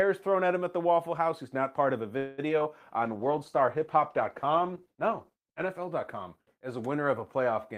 thrown at him at the Waffle House. He's not part of a video on worldstarhiphop.com. No, NFL.com as a winner of a playoff